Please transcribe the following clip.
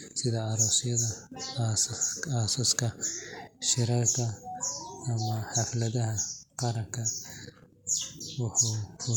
sida aroosyada, aasaska, shirarka, ama xafladaha dhaqanka, wuxuu